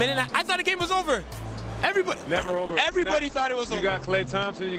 minute. I thought the game was over. Everybody. Never over. Everybody thought it was you over. You got Klay Thompson, you